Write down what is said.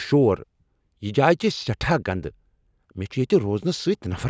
شور، یہ جاے چھےٚ سیٹھاہ گندٕ، مےٚ چھےٚ ییٚتہ روزنس سۭتۍ نفرت۔